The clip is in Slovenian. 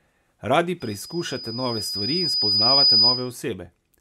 Radi preizkušate nove stvari in spoznavate nove osebe.